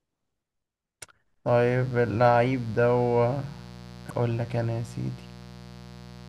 طيب اللعيب ده هو- اقول لك انا يا سيدي